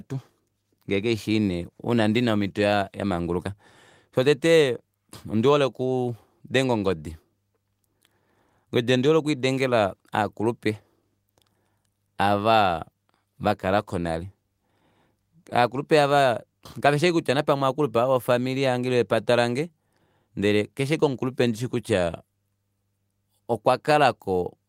ndee kaishi inhe ouna ndina omito yamanguluka shotete ondihole okudenga ongodi ongodi ondihole okwiidengela ovakulupe ava valapo nale aakulupe aava kaveshi ashike kutya aakulupe ava vofamily yange ile vepata lange ndele keshe ashiki omukulupe ndishi kutya okwakalapo